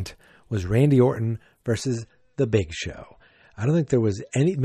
was Randy Orton versus The Big Show. I don't think there was any.